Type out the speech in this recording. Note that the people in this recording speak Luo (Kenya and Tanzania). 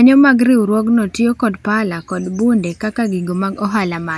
mag riwruogno tiyo kod pala kod bunde kaka gigo mag ohala